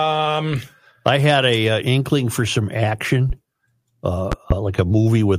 Um, I had a uh, inkling for some action, uh, uh, like a movie with